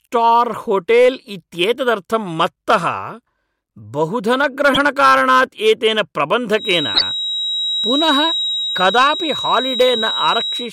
Star hotel इत्येतदर्थं मत्तः बहुधनग्रहणकारणात् एतेन प्रबन्धकेन पुनः कदापि हालिडे न आरक्षिष्यामि।